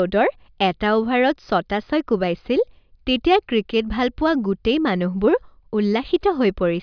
ব্ৰ'ডৰ এটা অ'ভাৰত ছটা ছয় কোবাইছিল, তেতিয়া ক্ৰিকেট ভালপোৱা গোটেই মানুহবোৰ উল্লাসিত হৈ